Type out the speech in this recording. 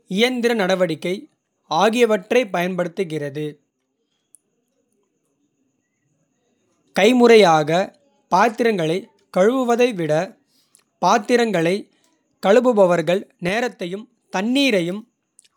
இயந்திர நடவடிக்கை ஆகியவற்றைப். பயன்படுத்துகிறது கைமுறையாகப் பாத்திரங்களைக். கழுவுவதை விட பாத்திரங்களைக் கழுவுபவர்கள் நேரத்தையும். தண்ணீரையும்